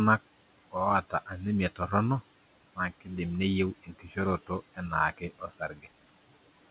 oata anemia torono na kindim neyieu enkishoroto enaake osarge.